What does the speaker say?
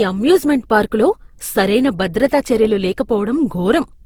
Amusement పార్కులో సరైన భద్రతా చర్యలు లేకపోవడం ఘోరం.